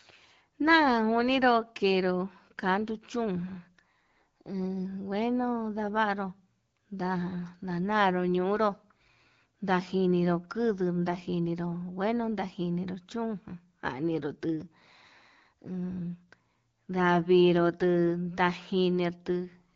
Najuniru kenró caldu chún he ngueni ndavaru, nda'a danaru ñunruu ndajinirur kuduu ndajiniro no ngueno ndajiniru chún, njaniru tuu en ndaviru tuntajinertu